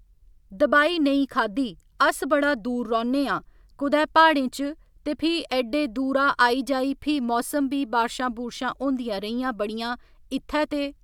दबाई नेईं खाद्धी अस बड़ा दूर रौहन्ने हां कुदै प्हाड़ें च ते फ्ही ऐड्डे दूरा आई जाई फ्ही मौसम बी बारिशां बूरशां होदियां रेहियां बड़ियां इत्थै ते